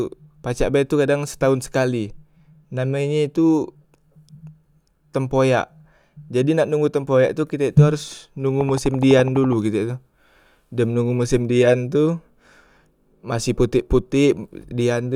pacak be tu kadang setahon sekali, namenye tu tempoyak jadi nak nunggu tempoyak tu kite tu haros nunggu mosem dian dulu kite tu, dem nonggo musim dian tu masih potek- potek dian